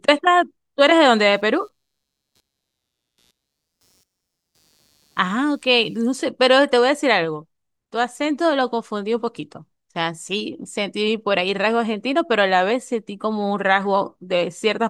¿tú estás, tú eres de dónde? ¿De Perú? Ah, ok, no sé, pero te voy a decir algo. Tu acento lo confundí un poquito. O sea, sí sentí por ahí rasgo argentino, pero a la vez sentí como un rasgo de ciertas